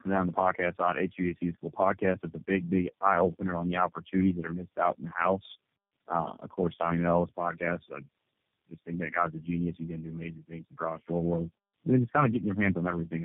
from that, on the podcast side, HVAC is podcast. It's a big, big eye opener on the opportunities that are missed out in the house. Uh, of course, Tommy Mello's podcast. I just think that guy's a genius. He's going to do amazing things in the garage door world. And then just kind of getting your hands on everything.